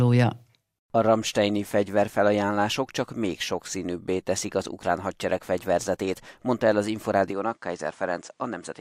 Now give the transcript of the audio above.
A ramsteini fegyverfelajánlások csak még sokszínűbbé teszik az ukrán hadsereg fegyverzetét, mondta el az Inforádiónak Kaiser Ferenc, a Nemzeti